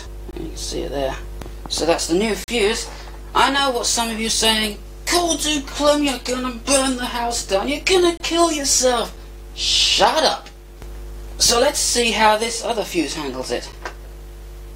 You can see it there. So that's the new fuse. I know what some of you are saying. Cool, dude Clem, you're gonna burn the house down. You're gonna kill yourself. Shut up. So let's see how this other fuse handles it.